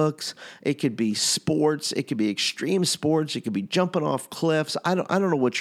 books, it could be sports, it could be extreme sports, it could be jumping off cliffs. I don't, I don't know what